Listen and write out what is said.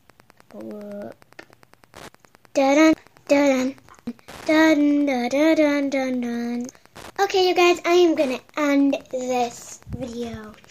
Whoop. Dun dun dun dun dun dun dun dun. Okay, you guys, I am going to end this video.